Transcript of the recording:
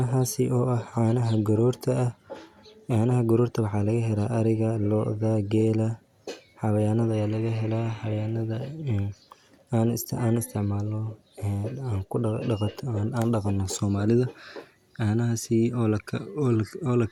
oo ah canaha garoorta waxaa laga helaa ariga looda geela xawayanaha la daqdo ayaa